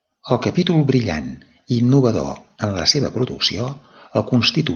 Un capítol brillant i innovador en la seva producció el constitueix